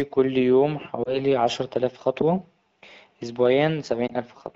كل يوم حوالي عشر تلاف خطوة أسبوعيا سبعين ألف خطوة.